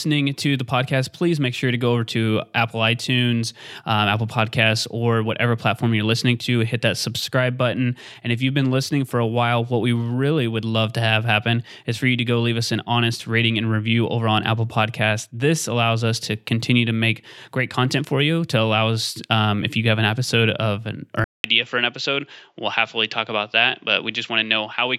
listening to the podcast, please make sure to go over to Apple iTunes, um, Apple Podcasts, or whatever platform you're listening to. Hit that subscribe button. And if you've been listening for a while, what we really would love to have happen is for you to go leave us an honest rating and review over on Apple Podcasts. This allows us to continue to make great content for you, to allow us, um, if you have an episode of an, or an idea for an episode, we'll happily talk about that. But we just want to know how we